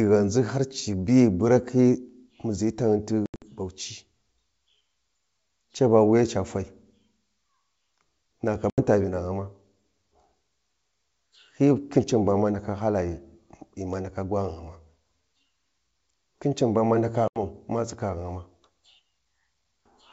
ghanzi ci biyi burakhi di muzi taghun ti Bauchi ca ba wuya cafai na kamanta vina ghuma hyi khin can ba ma ndaka hala ghi ma ndaka zha ghanghuma khin can ba ma ndaka umman ma tsika ghanghama